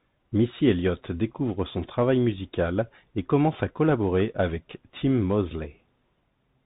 Missy Elliott découvre son travail musical et commence à collaborer avec Tim Mosley.